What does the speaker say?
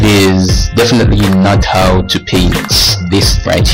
is definitely not how to paint this thing right